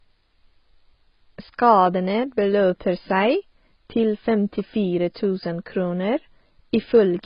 Skadene beløper seg til 54.000 kroner, ifølge